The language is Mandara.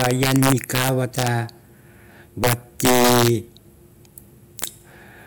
yang mi ka vat ta vat tei